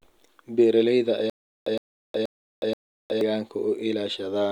Beeralayda ayaa deegaanka u ilaashadaan.